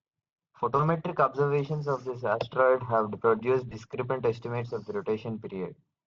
Photometric observations of this asteroid have produced discrepant estimates of the rotation period.